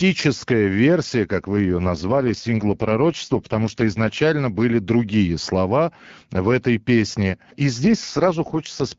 версия, как вы ее назвали, сингла «Пророчество», потому что изначально были другие слова в этой песне. И здесь сразу хочется